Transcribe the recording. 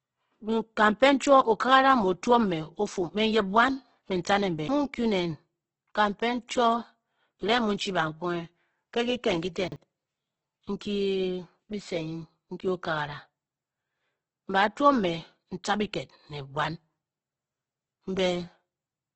ka pen chwoo okagara mu otuom me o fu me n yip buan me tca ne mbe, me mmu n kwyu nen kampen chwoo kireng mmu n chi bankponghe ke kiked nki ten nki n-sed nyin nki okagara ba tuom n tca biked ne buan mbe